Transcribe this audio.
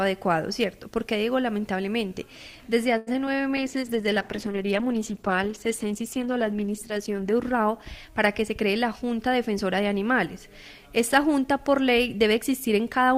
adecuado, ¿cierto? Porque digo lamentablemente? Desde hace nueve meses, desde la presonería Municipal, se está insistiendo a la Administración de Urrao para que se cree la Junta Defensora de Animales. Esta junta por ley debe existir en cada